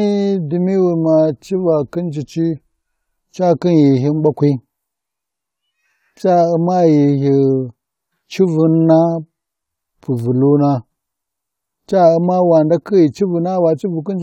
ruwani dini wi ma civa khin cici, kakhin ghinhyin bakui, ca Umma ghinhyi cuvuna fubu vuluna, ca U’mma wa ndakhi ghi civuna khin